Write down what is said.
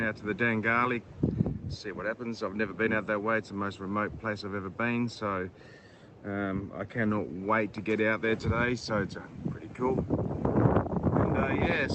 out to the Danggali, see what happens. I've never been out that way. It's the most remote place I've ever been, so um, I cannot wait to get out there today, so it's uh, pretty cool. And uh, yeah,